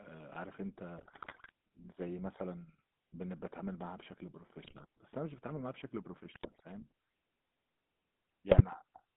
آه، عارف انت زي مثلا بن- بتعامل معاها بشكل بروفيشنال بس انا مش بتعامل معاها بشكل بروفيشنال فاهم يعني